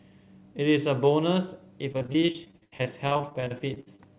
it is a bonus if a dish has health benefits